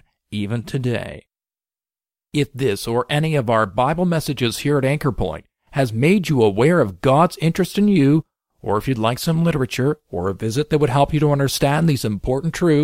even today. If this or any of our Bible messages here at Anchor Point has made you aware of God's interest in you, or if you'd like some literature or a visit that would help you to understand these important truths,